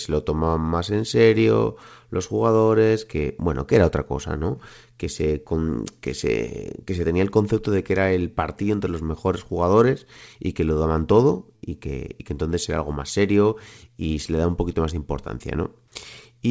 se lo tomaban más en serio los jugadores, que bueno, que era otra cosa, ¿no? Que se, que se, se tenía el concepto de que era el partido entre los mejores jugadores y que lo daban todo y que, entonces era algo más serio y se le da un poquito más de importancia, ¿no? Y